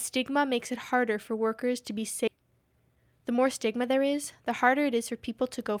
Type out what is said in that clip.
stigma makes it harder for workers to be safe The more stigma there is, the harder it is for people to go